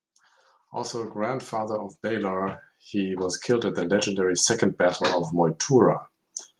Also grandfather of Balor, he was killed at the legendary Second Battle of Moytura.